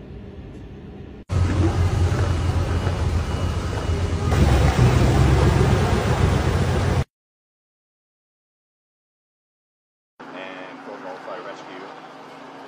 Rescue,